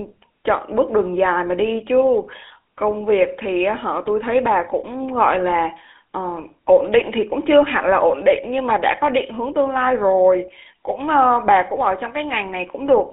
chọn bước đường dài mà đi chứ công việc thì họ tôi thấy bà cũng gọi là ờ, ổn định thì cũng chưa hẳn là ổn định nhưng mà đã có định hướng tương lai rồi cũng ờ, bà cũng ở trong cái ngành này cũng được